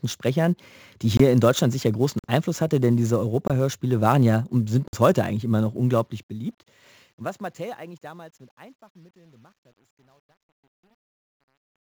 Sprechern, die hier in Deutschland sicher großen Einfluss hatte, denn diese Europa-Hörspiele waren ja und sind bis heute eigentlich immer noch unglaublich beliebt. Und was Mattel eigentlich damals mit einfachen Mitteln gemacht hat, ist genau das, wofür Filmstudios und Verlage heute